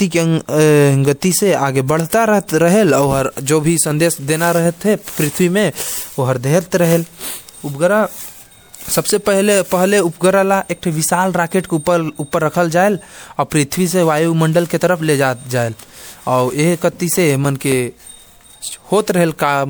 रहथे।